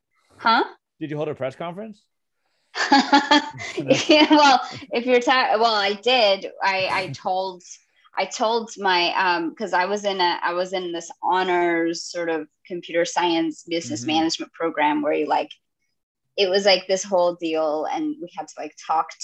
huh? Did you hold a press conference? yeah, well, if you're talking, well, I did. I I told I told my um because I was in a I was in this honors sort of computer science business mm-hmm. management program where you like it was like this whole deal and we had to like talk